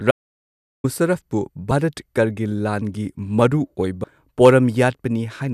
ꯃꯨꯁꯥꯔꯐꯄꯨ ꯚꯥꯔꯠ ꯀꯥꯔꯒꯤꯜ ꯂꯥꯟꯒꯤ ꯃꯔꯨ ꯑꯣꯏꯕ ꯄꯣꯔꯝ ꯌꯥꯠꯄꯅꯤ ꯍꯥꯏꯅ